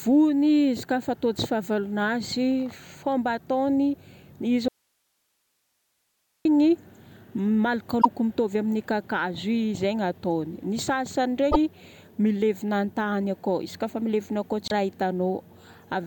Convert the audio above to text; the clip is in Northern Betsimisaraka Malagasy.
mivony izy kafa tojo fahavalonazy. Fomba ataony: izy igny, malaka loko mitovy amin'ny kakazo i zegny ataony. Ny sasany ndraiky milevina an-tany akao. Izy koafa milevina akao tsy raha hitanao.